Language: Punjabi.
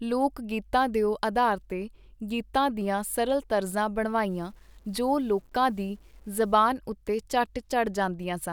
ਲੋਕ-ਗੀਤਾਂ ਦੇ ਅਧਾਰ ਤੇ ਗੀਤਾਂ ਦੀਆਂ ਸਰਲ ਤਰਜ਼ਾਂ ਬਣਵਾਈਆਂ, ਜੋ ਲੋਕਾਂ ਦੀ ਜ਼ਬਾਨ ਉਤੇ ਝੱਟ ਚੜ੍ਹ ਜਾਂਦੀਆਂ